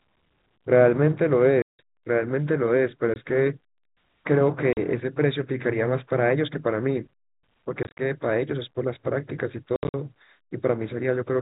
Realmente lo es, realmente lo es, pero es que creo que ese precio aplicaría más para ellos que para mí. porque es que para ellos es por las prácticas y todo, y para mí sería yo creo